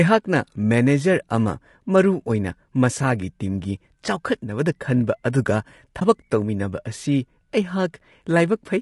ꯑꯩꯍꯥꯛꯅ ꯃꯦꯅꯦꯖꯔ ꯑꯃ ꯃꯔꯨꯑꯣꯏꯅ ꯃꯁꯥꯒꯤ ꯇꯤꯝꯒꯤ ꯆꯥꯎꯈꯠꯅꯕꯗ ꯈꯟꯕ ꯑꯗꯨꯒ ꯊꯕꯛ ꯇꯧꯃꯤꯟꯅꯕ ꯑꯁꯤ ꯑꯩꯍꯥꯛ ꯂꯥꯏꯕꯛ ꯐꯩ ꯫